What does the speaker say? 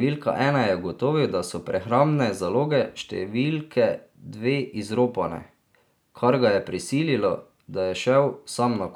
Številka ena je ugotovil, da so prehrambne zaloge številke dve izropane, kar ga je prisililo, da je šel sam